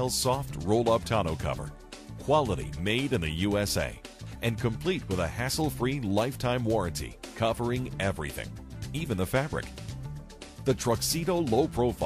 Soft Roll Up Tonneau Cover. Quality made in the USA and complete with a hassle free lifetime warranty covering everything, even the fabric. The Truxedo Low Profile